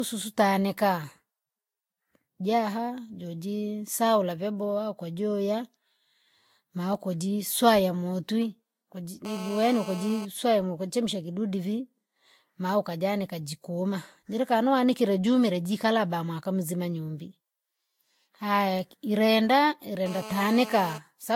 sus taanika, jaha jojii saula vyabowa ukajuya, maa ukujiswaya motwi, kuji nijuwene ukujiswaya mo ukachemsha kidudi vii, maa ukajanika jikuma? Jirikanuanikire jumire jikalaba mwaka muzima nyumbii. Haya iki- irenda? Irenda tanika, sabu